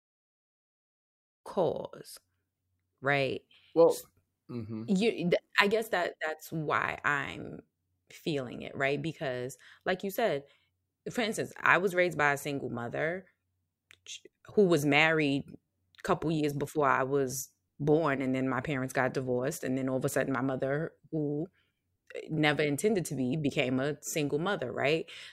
point to the actual cause right well mm-hmm. you i guess that that's why i'm feeling it right because like you said for instance i was raised by a single mother who was married a couple years before i was born and then my parents got divorced and then all of a sudden my mother who never intended to be became a single mother, right?